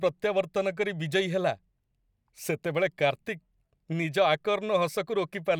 ପ୍ରତ୍ୟାବର୍ତ୍ତନକରି ବିଜୟୀ ହେଲା, ସେତେବେଳେ କାର୍ତ୍ତିକ ନିଜ ଆକର୍ଣ୍ଣ ହସକୁ ରୋକି